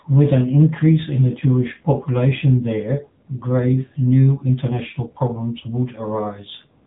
With an increase in the Jewish population there, grave, new international problems would arise.